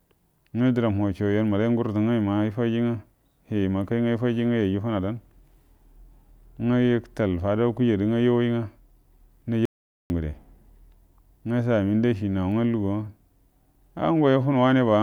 ngwə dəram muruco ngə yan madəgay gurə ngwə yəma yəfafaji ngwə yəko yajjue fənadan, ngwə yəma yəfaji ngwə, hie məkay ngwə yəkaji ngwə yanju fənadan, ngə yətəal fadau kujadə ngwə yəwie ngwə, naji lugun gədae ngwə saga mənda cie nangwə lugu’a ah go yuo fənə wane m